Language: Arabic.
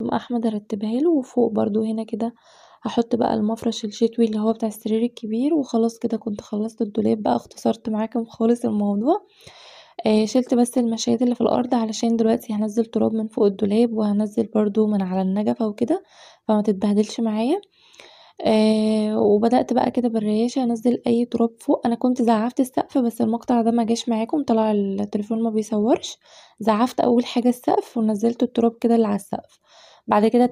أحمد أرتبها له وفوق برضو هنا كده هحط بقى المفرش الشتوي اللي هو بتاع السرير الكبير وخلاص كده كنت خلصت الدولاب بقى اختصرت معاكم خالص الموضوع آه شلت بس المشايات اللي في الأرض علشان دلوقتي هنزل تراب من فوق الدولاب وهنزل برضو من على النجفة وكده فما تتبهدلش معايا آه وبدأت بقى كده بالرياشة أنزل أي تراب فوق أنا كنت زعفت السقف بس المقطع ده ما جاش معاكم طلع التليفون ما بيصورش زعفت أول حاجة السقف ونزلت التراب كده اللي على السقف بعد كده